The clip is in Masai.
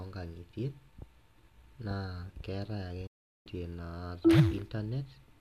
nkangitie, naa keatae ake nkangitei naata internet,